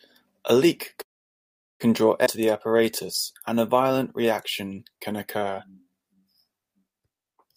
A leak can draw air into the apparatus and a violent reaction can occur.